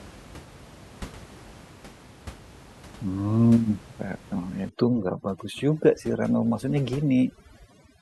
Hmm, Retno, itu nggak bagus juga sih Rano. Maksudnya gini,